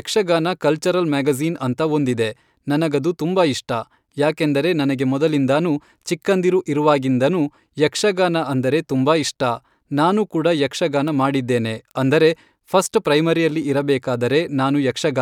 Yakshagana cultural magazine ಅಂತ ಒಂದಿದೆ ನನಗದು ತುಂಬ ಇಷ್ಟ ಯಾಕೆಂದರೆ ನನಗೆ ಮೊದಲಿಂದಾನೂ ಚಿಕ್ಕಂದಿರು ಇರುವಾಗಿಂದನೂ ಯಕ್ಷಗಾನ ಅಂದರೆ ತುಂಬ ಇಷ್ಟ ನಾನು ಕೂಡ ಯಕ್ಷಗಾನ ಮಾಡಿದ್ದೇನೆ ಅಂದರೆ ಫಸ್ಟ್ ಪ್ರೈಮರಿಯಲ್ಲಿ ಇರಬೇಕಾದರೆ ನಾನು ಯಕ್ಷಗಾನ